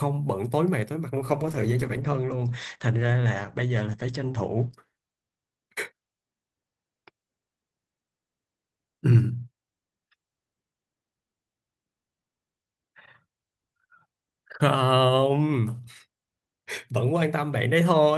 không bận tối mày tối mặt luôn, không có thời gian cho bản thân luôn. Thành ra là bây giờ là phải tranh thủ. Ừ. Không, vẫn quan tâm bạn đấy thôi,